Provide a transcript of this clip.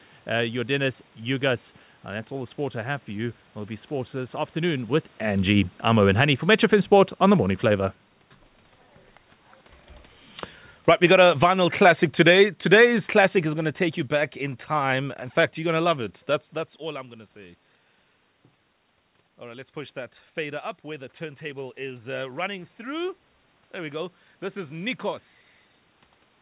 uh, Yordenis Ugas. Uh, that's all the sport I have for you. We'll be sports this afternoon with Angie. I'm Owen Honey for FM Sport on the Morning Flavour. Right, we got a vinyl classic today. Today's classic is going to take you back in time. In fact, you're going to love it. That's that's all I'm going to say. All right, let's push that fader up where the turntable is uh, running through. There we go. This is Nikos